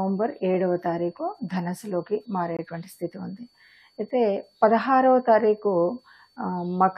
November ఏడవ తారీఖు ధనస్సులోకి మారేటువంటి స్థితి ఉంది అయితే పదహారవ తారీఖు మకర